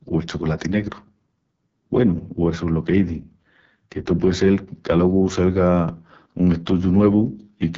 o el chocolati negru. Güenu, o essu es lo qu'izin. Que tó puei sel au'alogu selga un estudiu nuevu i